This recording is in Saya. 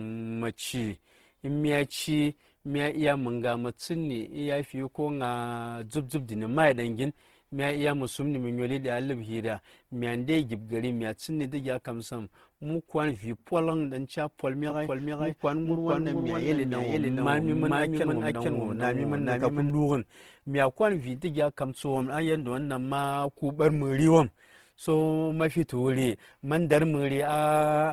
ma ci, in mya ci:, mya ɗya mə nga mə tsənni ya fi ko ɗaŋ ŋa: dzup-dzup dəni ma:y ɗaŋ gin, mya ɗya mə sumɗi mə nyoli ɗi a ləb hira. Mya ndai gib gari, mya tsənni tə gya kamtsanmə kwa:n vi: polgən ɗaŋ ca: polmi ghai, mə kwa:n gərwon ɗaŋ mya yeli ɗaŋ wo ma:n mən a ken wopm, ɗaŋ wo na̱ mə nə kapkə lu:ghən. Mya kwa:n vi: tə gya kamtsa wopm a yandayoɗaŋ ma: ku:ɓar mə:ri wopm, to ma fi tə wuri? Ma ndar mə:ri